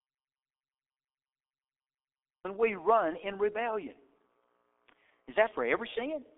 when we run in rebellion. Is that for every sin?